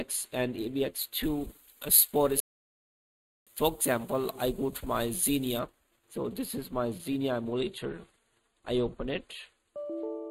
and AVX2 supported For example, I go to my Xenia. So this is my Xenia emulator. I open it.